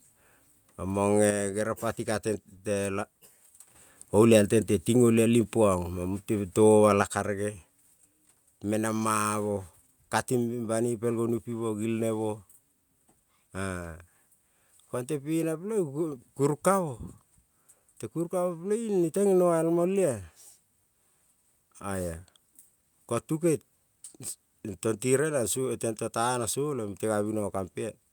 omonge gerel pati katentelo olial tente ting olial impong na mute temo mala kagere menamamo kating banepel gonu pimo gilnemo, kongte pena pelening kurung kamo te kurung kamo koing noteng noa molea, oia koteke tong tirenang sole tento tanang sole tong mute gabinongo kampea.